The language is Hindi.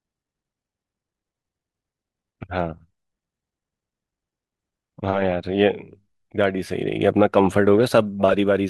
हाँ हाँ यार ये गाड़ी सही रहेगी अपना कंफर्ट होगा सब बारी बारी